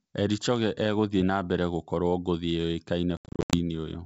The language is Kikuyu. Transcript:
" Eli Choge e-gũthiĩ nambere gũkorwo ngũthi yũĩkaine bũrũri-inĩ ũyũ.